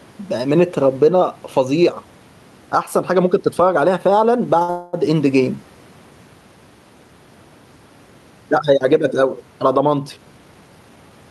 بامانه ربنا فظيع احسن حاجه ممكن تتفرج عليها فعلا بعد اند جيم لا هيعجبك قوي على ضمانتي